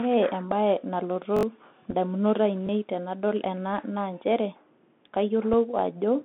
ore ebae nalotu idamunot aine i naa nchere kayiolou ajo,